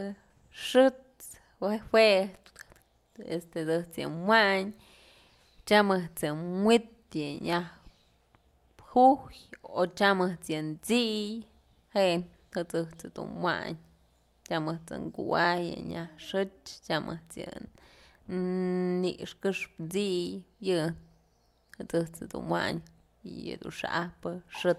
xët's jue ëjt's yë wayn tyam ëjt's tyam ëjt's yë wi'it nyaj pujyë o tyam ëjt's yë t'siy je'e ëjt's yëdun wayn tyam ëjt's yëdun kuay nyaj xëch tyam ëjt's yë ni'ix këxpë t'siy yë ëjt's dun wayn yëdun xa'ajpë xët's.